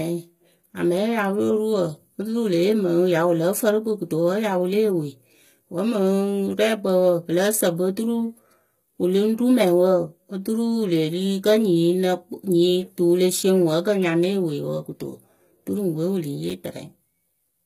amɛŋyǝ amɛye wɨ hya wɨ lóo ru wǝǝ oturu wɨ lée mɨŋ ya wɨ lǝ́ǝ fǝrɨ kpɨ kɨto wǝ́ ya wɨ lée wee wǝ́ mɨŋ wɨrɛɛkpǝ wǝǝ pɨ lǝ́ǝ sǝ kpɨ oturu wɨ lɨŋ ru mɛŋwǝ oturu wɨ lee ri kǝ́ nyiyǝ nyii tuu le sie ŋwɨ ǝkǝ ya née wee wǝ kɨto oturu ŋ we wɨ lɨŋ yee tɨrɛ.